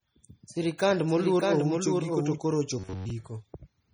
Sirkand moluor Oucho giko to koro ochopo giko